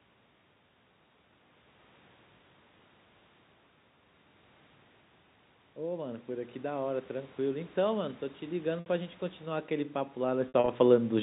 Ô, mano, por aqui da hora, tranquilo. Então, mano, tô te ligando pra gente continuar aquele papo lá. Nós tava falando do